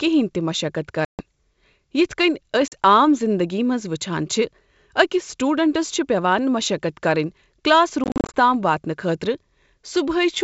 کٕہینۍ تہِ مَشکت کَرٕنۍ یتھ کٔنۍ أسۍ عام زنٛدگی منٛز وٕچھان چھِ أکِس سُٹوڈنٛٹس چھِ پیوان مَشکت کَرٕنۍ کٕلاس روٗمس تام واتنہٕ خٲطرٕ صُبحٲے